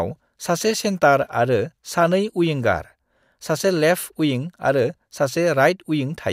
सासे सेन्टार आरो सानै उइंगार: सासे लेफ्ट उइं आरो सासे राइट उइं